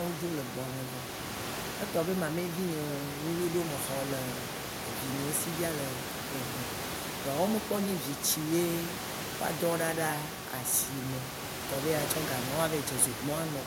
wo dzo le gbɔnye vɔ. Etɔ be mamɛvi nye wluiwlui ɖewo me xɔ le vinyewo si via le hehem voa woawo mekpɔ nye vi tsi ye woadɔ ɖaɖa asime o. Tɔ be atsɔ ga nɔwo woa va yi dze zogbɔ ano